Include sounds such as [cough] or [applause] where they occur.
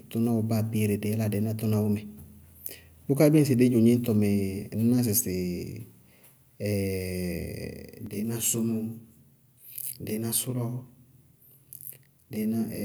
tʋná wɛ báa abéeré díí lá díí ná tʋná wómɛ. Bʋká bíɩ ŋsɩ dí dzʋ gníñtɔ mɛ, ŋñná sɩsɩ [hesitation] dɩí ná sómóo, dɩí ná sʋlɔɔ,